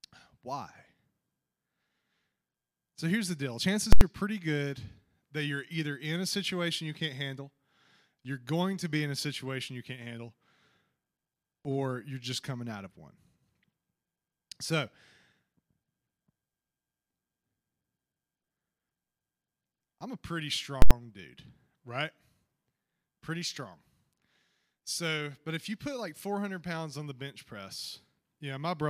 Why? So here's the deal chances are pretty good that you're either in a situation you can't handle, you're going to be in a situation you can't handle, or you're just coming out of one. So I'm a pretty strong dude, right? Pretty strong. So, but if you put like 400 pounds on the bench press, you know, my brother